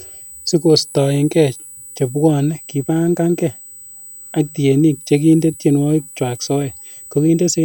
Sikostoenge chebwone kibagenge ak tienik chekinde tienwogikchwak soet, kokinde sein